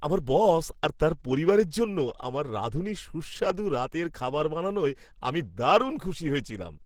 আমার বস আর তাঁর পরিবারের জন্য আমার রাঁধুনি সুস্বাদু রাতের খাবার বানানোয় আমি দারুণ খুশি হয়েছিলাম।